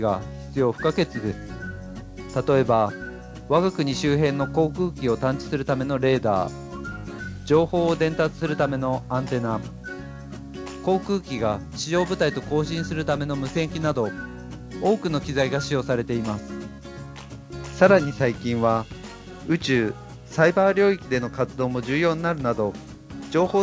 が必要不可欠です例えば我が国周辺の航空機を探知するためのレーダー情報を伝達するためのアンテナ航空機が地上部隊と交信するための無線機など多くの機材が使用されていますさらに最近は宇宙サイバー領域での活動も重要になるなど情報